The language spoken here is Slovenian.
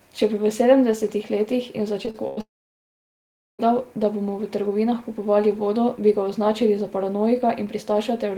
Če bi v sedemdesetih letih in začetku napovedal, da bomo v trgovinah kupovali vodo, bi ga označili za paranoika in pristaša